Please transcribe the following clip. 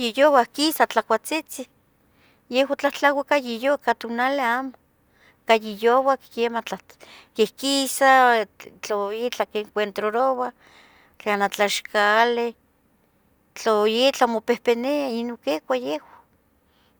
nechmohtia, nnnnechmohtia para nihmictis, aha ino nechmotiah porque onca, oncateh miac, oncateh couameh, ino nechmohtia quimichih nechmohtia, pero inpia mestu, para, para que quemah yeh macahsi, aha, onich couameh porque canijo como cacaltenco tichahchantih